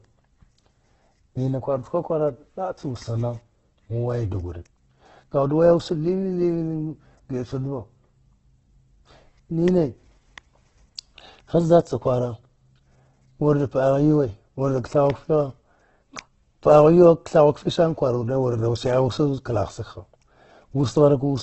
nina kwara kukur, laba ca wasana mu wudugwre a wuda way wasanava lilinge gida ca wudava, nine kha dada ca kwara wire da pahu yuwe wire da kethu ketha pahu vuwe da kethu kfe kwara wude, wire da washe wasa zu klasiege, sga wasdaghareka